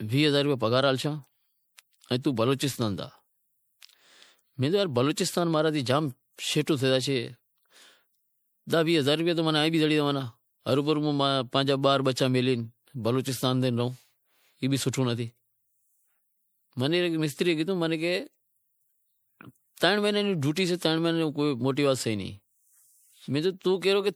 ویہہ ہزار روپیا پگھار ہالشاں ان توں بلوچستان زا، میں کہیو بلوچستان تو ماں رے زام شیٹو تھے زاشے، داہ ویہہ ہزار موں نیں ایئں بھی زڑے زاشیں، ہروبھرو ہوں آپرا بار بچا سیڑے زاں ای سوٹھو نتھی، مستری کیدہو ، ماں نیں کہے کہ ترن مہینڑا ڈوٹی سے ترن مہینڑا چھوٹی سے، میں کہیو کہ توں کہیں